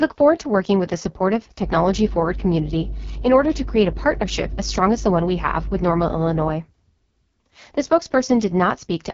look forward to working with a supportive, technology forward community in order to create a partnership as strong as the one we have with Normal, Illinois. The spokesperson did not speak to